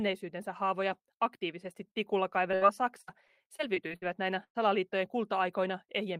menneisyytensä haavoja aktiivisesti tikulla kaiveleva Saksa selviytyisivät näinä salaliittojen kulta-aikoina ehjempinä